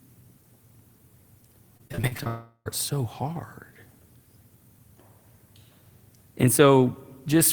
that makes our so hard. And so just